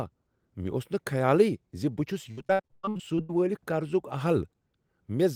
مےٚ اوس نہٕ خیالٕے ز بہٕ چھس یوٗتاہ کم سود وٲلس قرضک اہل۔ مےٚ